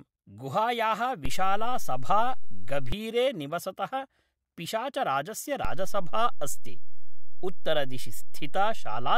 गुहायाः विशाला सभा गभीरे निवसतः पिशाचराजस्य राजसभा अस्ति, उत्तरदिशि स्थिता शाला